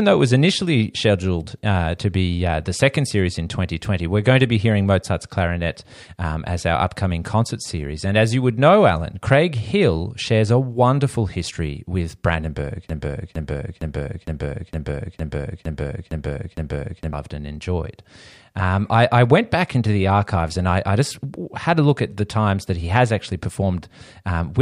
though it was initially scheduled uh, to be uh, the second series in 2020, we're going to be hearing Mozart's clarinet um, as our upcoming concert series. And as you would know, Alan, Craig Hill shares a wonderful history with Brandenburg, loved and enjoyed. Um, I, I, went back into the archives and I, I, just had a look at the times that he has actually performed um,